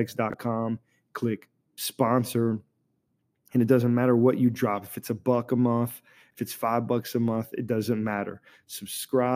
diviaddicts.com, click sponsor. And it doesn't matter what you drop. If it's a buck a month, if it's five bucks a month, it doesn't matter. Subscribe,